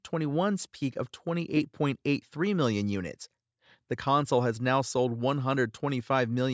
21's peak of 28.83 million units. The console has now sold 125 million